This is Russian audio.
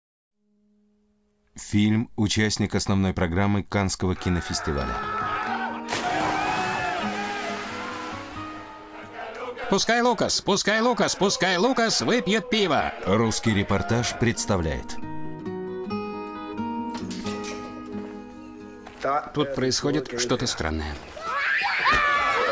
Фильм – участник основной программы Канского кинофестиваля. «Пускай Лукас, пускай Лукас, пускай Лукас выпьет пиво!» Русский репортаж представляет. Тут происходит что-то странное.